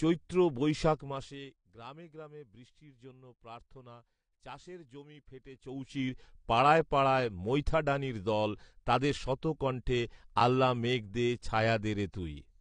চৈত্র বৈশাখ মাসে গ্রামে গ্রামে বৃষ্টির জন্য প্রার্থনা , চাষের জমি ফেটে চৌচির, পাড়ায় পাড়ায় মৈথাড়ানির দল, তাদের শত কণ্ঠে ‘ আল্লা মেঘ দে, ছায়া দে রে তুই’